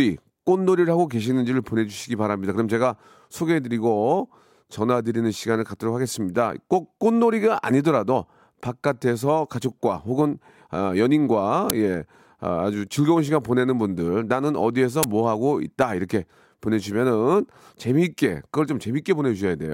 꽃놀이를 하고 계시는지를 보내주시기 바랍니다. 그럼 제가 소개해드리고 전화드리는 시간을 갖도록 하겠습니다. 꼭 꽃놀이가 아니더라도 바깥에서 가족과 혹은 아, 연인과 예, 아, 아주 즐거운 시간 보내는 분들 나는 어디에서 뭐 하고 있다 이렇게 보내주시면은 재미있게 그걸 좀 재미있게 보내주셔야 돼요.